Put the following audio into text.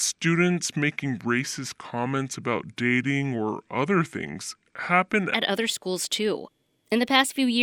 students making racist comments about dating or other things happen at other schools too. In the past few